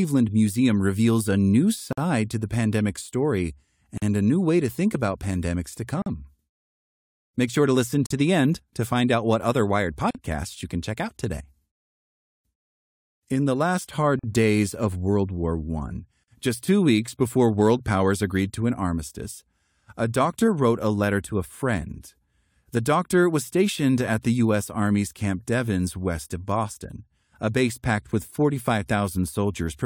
Cleveland museum reveals a new side to the pandemic story and a new way to think about pandemics to come. Make sure to listen to the end to find out what other Wired podcasts you can check out today. In the last hard days of World War I, just two weeks before world powers agreed to an armistice, a doctor wrote a letter to a friend. The doctor was stationed at the U.S. Army's Camp Devens west of Boston, a base packed with 45,000 soldiers